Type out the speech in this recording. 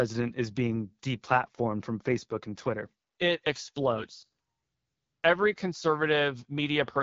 president is being deplatformed from Facebook and Twitter? It explodes. Every conservative media